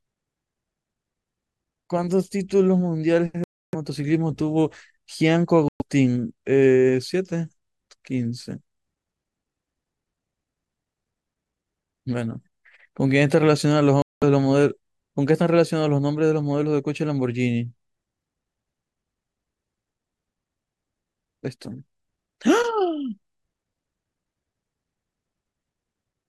¿Cuántos títulos mundiales de motociclismo tuvo Gianco Agustín? Eh, ¿siete? Quince. Bueno, ¿con quién están relacionados los hombres de los modelos? ¿Con qué están relacionados los nombres de los modelos de coche Lamborghini? Esto. ¡Ah!